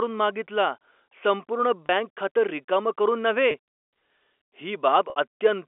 करून मागितला, संपूर्ण बँक खातं रिकामं करून नव्हे! ही बाब अत्यंत